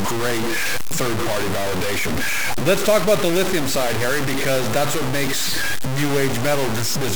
great third party validation. Let's talk about the lithium side, Harry, because that's what makes New Age Metal this this